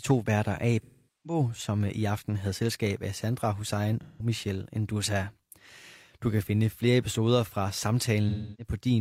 to værter AB som øh, i aften havde selskab af Sandra Hussein Michelle Endusa. Du kan finde flere episoder fra samtalen din